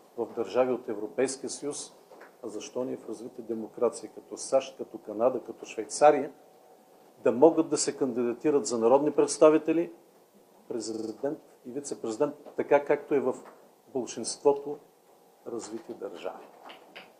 в държави от Европейския съюз а защо ни е в развити демокрации, като САЩ, като Канада, като Швейцария, да могат да се кандидатират за народни представители, президент и вице-президент, така както е в большинството развити държави.